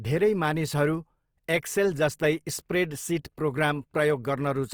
धेरै मानिसहरू एक्सेल जस्तै स्प्रेडसिट प्रोग्राम प्रयोग गर्न